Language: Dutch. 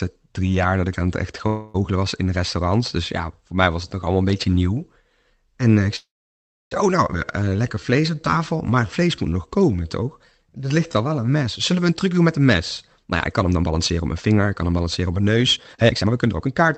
drie jaar dat ik aan het echt goochelen was in restaurants. Dus ja, voor mij was het nog allemaal een beetje nieuw. En eh, ik zei, oh nou, jullie eh, lekker vlees op tafel, maar het vlees moet nog komen, toch? dat ligt al wel een mes. Zullen we een truc doen met een mes? Nou ja, ik kan hem dan balanceren op mijn vinger, ik kan hem balanceren op mijn neus. Eh, ik zei, maar we kunnen er ook een kaarttruc